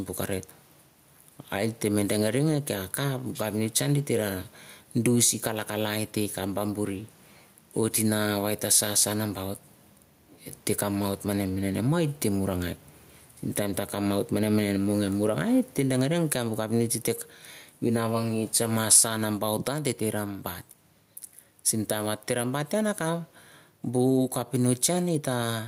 ete degeri ma te akap bu kapnitch kubud kalaik kaite kar no bor wit sasa nambaut time ete kambaut menen mi ete dere murnga bu radnitth malan mi wawagitch bus na bit sime tim ate bitch.